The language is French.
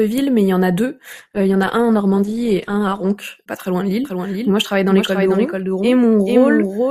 Corteville, mais il y en a deux. Euh, il y en a un en Normandie et un à Ronc, pas très loin de Lille. Donc moi je travaille dans l'école de Ronc. Et mon rôle,